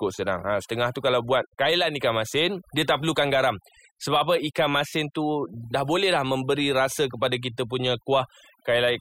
senang. Ha, setengah tu kalau buat kailan ikan masin, dia tak perlukan garam. Sebab apa ikan masin tu dah boleh lah memberi rasa kepada kita punya kuah kailan